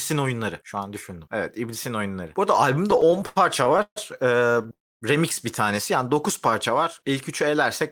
Oyunları. Şu an düşündüm. Evet İblisin Oyunları. Burada albümde 10 parça var. E, remix bir tanesi. Yani 9 parça var. İlk 3'ü elersek